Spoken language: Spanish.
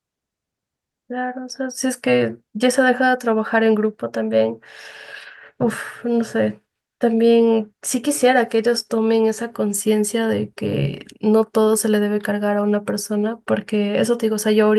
Claro, o sea, si es que ya se deja de trabajar en grupo también, uff, no sé, también sí quisiera que ellos tomen esa conciencia de que no todo se le debe cargar a una persona, porque eso te digo, o sea, yo